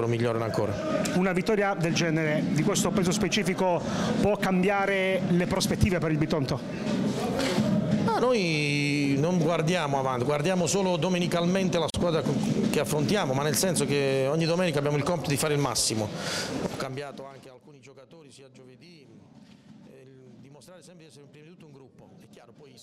migliorano ancora. Una vittoria del genere, di questo peso specifico, può cambiare le prospettive per il Bitonto? Ah, noi non guardiamo avanti, guardiamo solo domenicalmente la squadra che affrontiamo, ma nel senso che ogni domenica abbiamo il compito di fare il massimo. Ho cambiato anche alcuni giocatori sia giovedì eh, dimostrare sempre di essere prima di tutto un gruppo. È chiaro, poi i